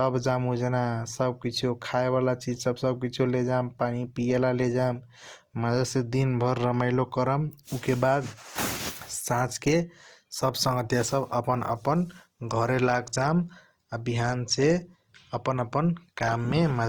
तब जाम उजान सब किसियों । खाया वाला चीज सब किसीओ लेजम पनि पिया वाला लेजम मज़ा से दिन व्यर रमाइलो कर्म उके बाद सजह के सब संघटिया सब घरे लगजम बिहान से सब आपण आपण काम मे । मज़ा